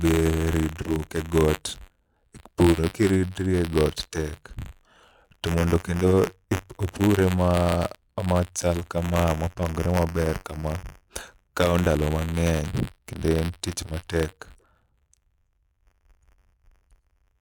be ridruok e got, puro kiridri e got tek. To mondo kendo ip opure machal kama mopangore maber kama, kawo ndalo mang'eny kendo en tich matek.